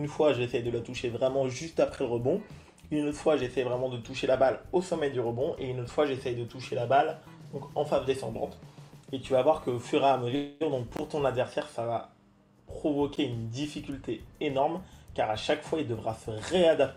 une fois j'essaie de la toucher vraiment juste après le rebond, une autre fois j'essaie vraiment de toucher la balle au sommet du rebond et une autre fois j'essaie de toucher la balle donc en phase descendante. Et tu vas voir que au fur et à mesure, donc pour ton adversaire, ça va provoquer une difficulté énorme car à chaque fois il devra se réadapter